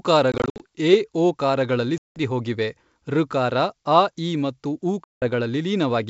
ಔಕಾರಗಳು ಏ ಓಕಾರಗಳಲ್ಲಿ ಸೇರಿಹೋಗಿವೆ ಋಕಾರ ಅ ಇ ಮತ್ತು ಉಕಾರಗಳಲ್ಲಿ ಲೀನವಾಗಿದೆ.